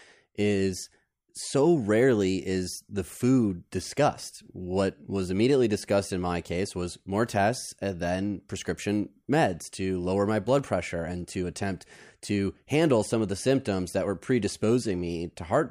is – so rarely is the food discussed. What was immediately discussed in my case was more tests and then prescription meds to lower my blood pressure and to attempt to handle some of the symptoms that were predisposing me to heart